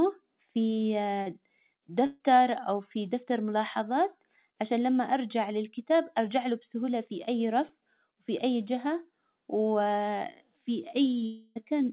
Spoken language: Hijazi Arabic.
في دفتر أو في دفتر ملاحظات، عشان لما أرجع للكتاب أرجع له بسهولة في أي رف، وفي أي جهة، و وفي أي مكان